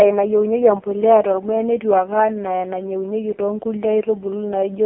nayieunyieki embulia te ormuya netieu ake anaa nayieunyieki toonkulie aitbuli naijo